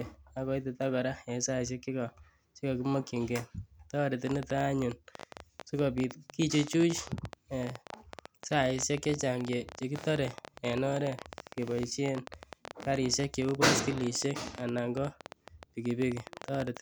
akoitita kora en saishek chekomokying'ee, toreti niton anyun sikobiit kichuchuj saishek chechang chekitore en oreet keboishen karishek cheuu boskilishek anan ko pikipikii, toreti